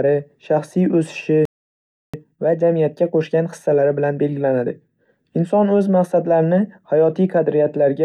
shaxsiy o‘sishi va jamiyatga qo‘shgan hissalari bilan belgilanadi. Inson o‘z maqsadlarini hayotiy qadriyatlarga